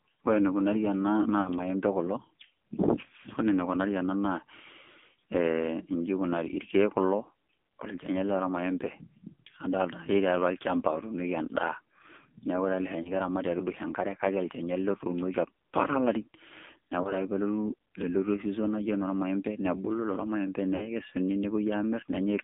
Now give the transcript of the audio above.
Ore enikunari ena naa irmaembe kulo, ore enikunari ena eeh ji kunari irkeek kulo olchani ele loormaembe adolita etii atua olchamba ounieki edaa neaku ore ele shani keramati duoke aisho enkare kake olchani ele lotunoki apa toolarin, neaku ake pee elotu season naji enoormaembe nebulu lelo maembe neeku kekesuni nepuoi aamir nenyae